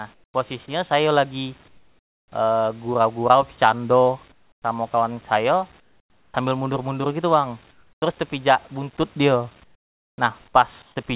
nah posisinyo sayo lagi gurau-gurau becando samo kawan sayo sambil mundur-mundur gitu bang, terus tepijak buntut dio nah pas